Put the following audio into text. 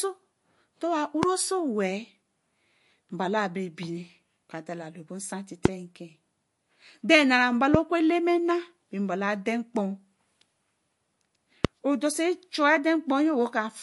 oso wey mbolo bare bīnī weh kāā dala tite kīken. den Nara balo ka Eleme na bāē mbālo aden kpon. Ō dose chui aden kpon yoni weh kā